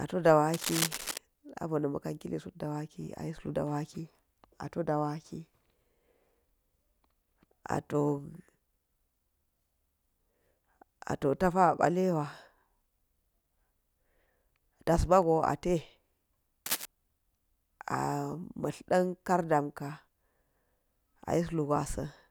ato dawaki sabona ma̱ kan kili tet dawaki ayis lu dawaki, ato dawaki ato ato atawa batewa, dass mago ate, a mtla̱r ɗan kardan ka ayis lu gwasan,